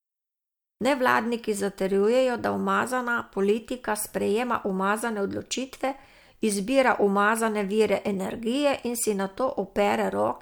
Nevladniki zatrjujejo, da umazana politika sprejema umazane odločitve, izbira umazane vire energije in si nato opere roke